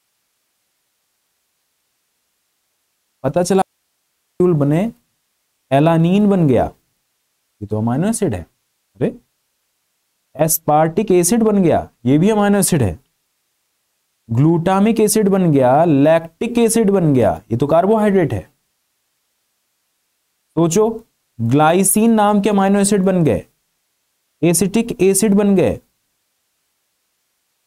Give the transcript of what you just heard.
पता चला मॉलिक्यूल बने एलानीन बन गया ये तो अमाइनो एसिड है अरे एस्पार्टिक एसिड बन गया ये भी अमाइनो एसिड है ग्लूटामिक एसिड बन गया लैक्टिक एसिड बन गया ये तो कार्बोहाइड्रेट है सोचो ग्लाइसिन नाम के अमाइनो एसिड बन गए एसिटिक एसिड बन गए